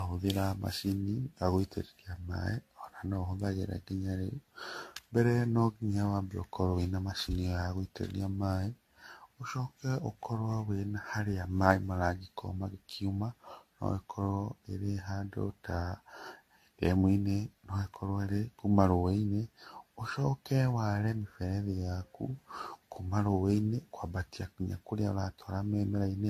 ndahũthĩra macini cia gũitĩrĩria maĩ ona nohũthagĩra nginya rĩu. Mbere no nginya wambe ũkorwo wĩna macini ĩyo yagũitĩrĩria maĩ, ũcoke ũkorwo wĩna harĩa maĩ maragĩkorwo magĩkiuma ũgagĩkorwo ĩrĩ handũ ta ndemu-inĩ no ĩkorwo ĩrĩ kuma rũĩ-inĩ, ũcoke ware mĩberethi yaku kuma rũĩ-inĩ kwambatia nginya kũrĩa ũratwara mĩmera-inĩ